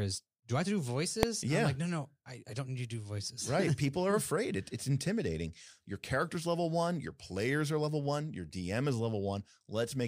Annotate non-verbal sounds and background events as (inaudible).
is, do I have to do voices? Yeah. I'm like, no, no, I, I don't need to do voices. right. (laughs) People are afraid. It, it's intimidating. Your character's level one, your players are level one, your DM is level one. Let's make